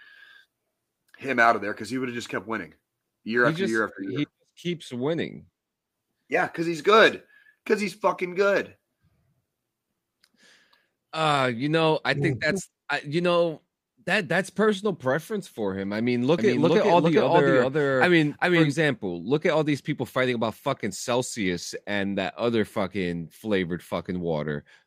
him out of there because he would have just kept winning year he after just, year after year. He keeps winning. Yeah, because he's good. Because he's fucking good. Uh, you know, I think mm-hmm. that's I, you know that that's personal preference for him. I mean, look at look at all the other. I mean, for example, look at all these people fighting about fucking Celsius and that other fucking flavored fucking water.